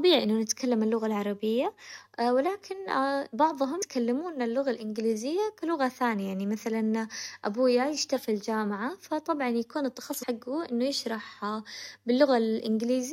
إنه نتكلم اللغة العربية، ولكن بعظهم يتكلمون اللغة الإنجليزية كلغة ثانية، يعني مثلاً أبوية يشتغل في الجامعة فطبعاً يكون التخصص حقه إنه يشرح باللغة الإنجليزية،